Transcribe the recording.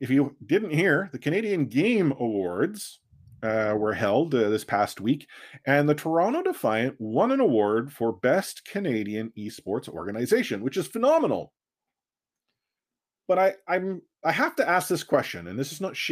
if you didn't hear the canadian game awards uh, were held uh, this past week and the toronto defiant won an award for best canadian esports organization which is phenomenal but I, I'm I have to ask this question, and this is not shade